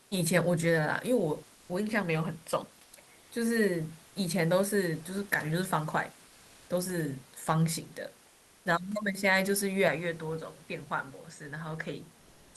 以前我觉得啦，因为我我印象没有很重，就是以前都是就是感觉就是方块，都是方形的，然后他们现在就是越来越多种变换模式，然后可以建